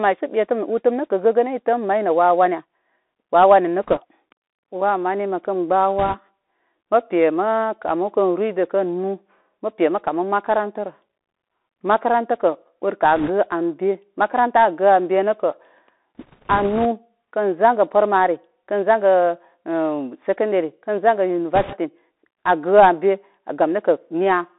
maysu ɓetəm nə utəm bəkə gəgə i tə ən may nə wa wanna? Wa wanna nəkə wa mani makən gbə wa' mə pe mə kamə kən ruydə kən nu matrn pe mə kamu makarantarə. Makaranta kə urkə a gə an be. makaranta an be nəkə an nu kən zangə primary, kən zangə univastin a gə an be gam nəkə niya